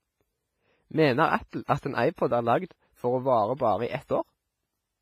- Mener Apple at en iPod er lagd for å vare bare i ett år?